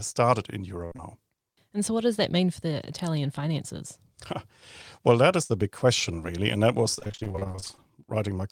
started in Europe now. And so, what does that mean for the Italian finances? well, that is the big question, really. And that was actually what I was writing my